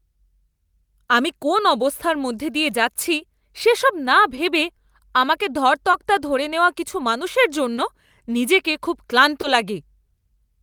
আমি কোন অবস্থার মধ্যে দিয়ে যাচ্ছি সেসব না ভেবে আমাকে ধর তক্তা ধরে নেওয়া কিছু মানুষের জন্য নিজেকে খুব ক্লান্ত লাগে।